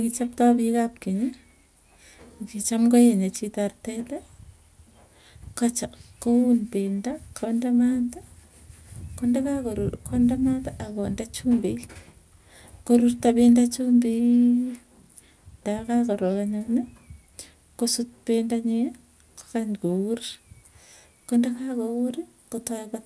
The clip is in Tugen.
ki chaptai piik ap keny, kokicham koenye chito artet kocha koun pendo, konde maati konde kakorur konde maat akonde chumbik. Korurto pendo chumbiik, tayakakorook anyuni kosut pendonyi kokany kour. Kondakouri kotoi